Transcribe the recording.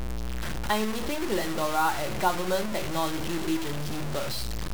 I am meeting Glendora at Government Technology Agency first